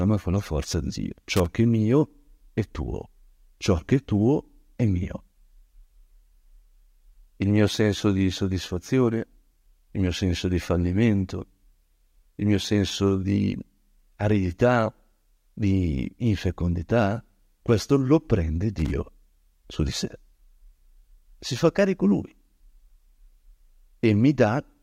ma con la forza di Dio. Ciò che è mio è tuo, ciò che è tuo è mio. Il mio senso di soddisfazione, il mio senso di fallimento, il mio senso di aridità, di infecondità, questo lo prende Dio su di sé si fa carico lui e mi dà